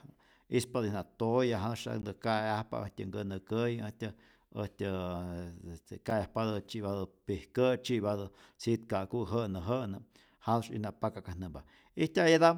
ispatä'ijna toya', jana'usyanhtä ka'e'ajpa äjtyä nkänä kä'yi, äjtyä äjtyäää e este ka'e'ajpatä tzyi'pataä pijkä', tzyipatä sitka'ku' jä'nä jä'nä' janu'sy'ijna paka'kajnämpa, ijtya' eyata'mpä